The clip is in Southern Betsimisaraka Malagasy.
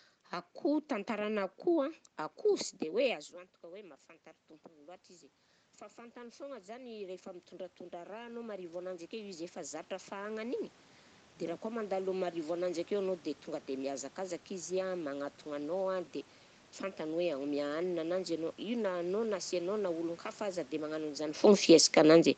Akoho, tantaranà akoho an, akoho sy de hoe azo antoka hoe mahafantatra tompony loatra izy, fa fantany foagna zany rehefa mitondratondra raha anao marivo ananjy akeo izy efa zatra fahagnana iny, de raha koa mandalo marivo ananjy akeo anao de tonga de mihazakazaka izy a magnatogna anao a de fantany hoe hagnomià hanina ananjy anao, io na anao na sy anao na olon-kafa aza dia magnano an'izany foagna fihesika ananjy